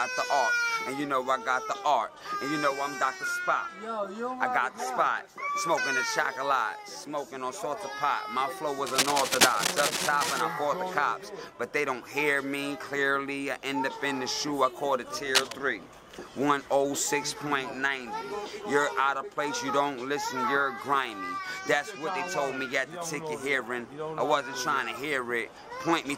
got the art. And you know I got the art. And you know I'm Dr. Spot. I got the spot smoking the chocolate, smoking all sorts of pot. My flow was unorthodox, up top and I fought the cops. But they don't hear me clearly, I end up in the shoe, I call it tier three. 106.90. You're out of place, you don't listen, you're grimy. That's what they told me at the ticket hearing. I wasn't trying to hear it. Point me